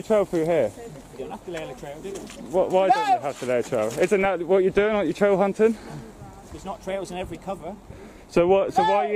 a trail through here? You don't have to lay a trail, do you? What, why don't you have to lay a trail? Isn't that what you're doing? Aren't you trail hunting? There's not trails in every cover. So what? So why are you